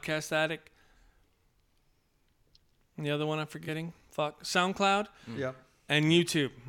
Podcast Addict, the other one I'm forgetting. Fuck. SoundCloud. Mm. Yeah. And YouTube.